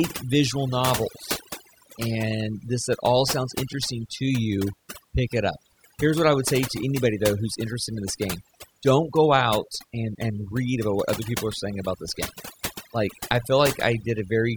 visual novels and this at all sounds interesting to you, pick it up. Here's what I would say to anybody though who's interested in this game: don't go out and and read about what other people are saying about this game. Like I feel like I did a very